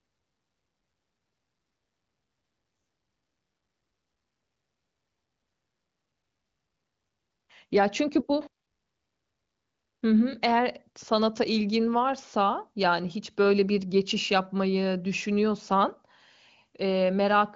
Ya çünkü bu Hı hı. Eğer sanata ilgin varsa yani hiç böyle bir geçiş yapmayı düşünüyorsan e, merakında